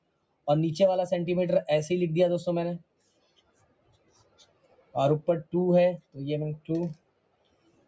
और नीचे वाला सेंटीमीटर ऐसे ही लिख दिया दोस्तों मैंने और ऊपर टू है तो ये मैम टू